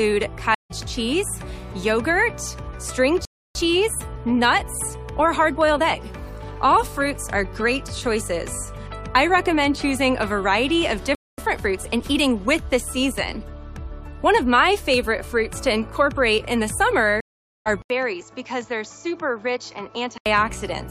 cottage cheese, yogurt, string cheese, nuts, or hard boiled egg. All fruits are great choices. I recommend choosing a variety of different fruits and eating with the season. One of my favorite fruits to incorporate in the summer are berries because they're super rich in antioxidants.